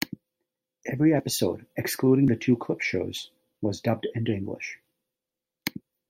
Every episode excluding the two clip shows was dubbed into English.